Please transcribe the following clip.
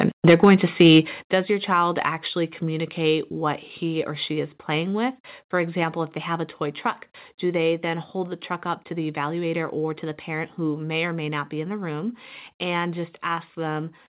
They're going to see does your child actually communicate what he or she is playing with? For example, if they have a toy truck, do they then hold the truck up to the the evaluator or to the parent who may or may not be in the room and just ask them,